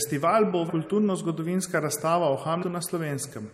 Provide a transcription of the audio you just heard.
Festival bo kulturnozgodovinska razstava o Hamletu na Slovenskem.